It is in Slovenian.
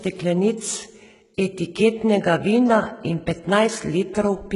steklenic etiketnega vina in petnajst litrov